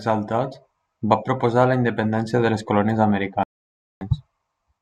exaltat, va proposar la independència de les colònies americanes.